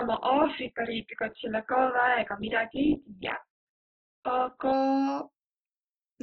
ma Afriga riike kotsilõ ka väega midägi ei tiiäq, aga